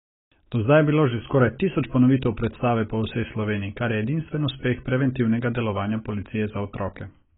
Do zdaj je bilo že skoraj tisoč ponovitev predstave po vsej Sloveniji, kar je edinstven uspeh preventivnega delovanja policije za otroke.